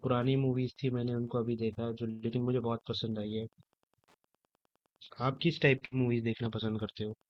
पुरानी मूवीज थी मैंने उनको अभी देखा जो लेकिन मुझे बहुत पसंद आई है आप किस टाइप की मूवीज देखना पसंद करते हो